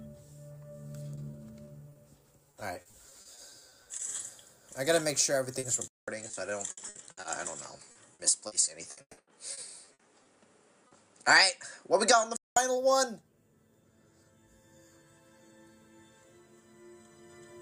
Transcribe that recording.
Alright. I gotta make sure everything's recording so I don't, uh, I don't know, misplace anything. Alright, what we got on the final one?